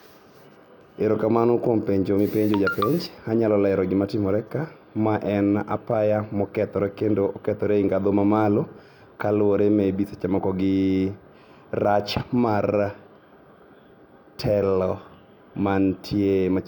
Erokamano kuom penjo mipenjo japenj, anyalolero gima timore ka. Ma en apaya mokethore kendo okethore ei ngadho mamalo kalure maybe sechemoko gi rach mar telo mantie